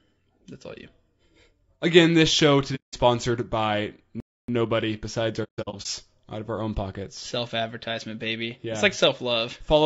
That's all you. Again, this show today sponsored by nobody besides ourselves out of our own pockets. Self advertisement, baby. Yeah. It's like self love.